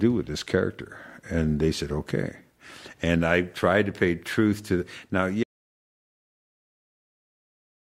do with this character. And they said, Okay. And I tried to pay truth to. Now, yes,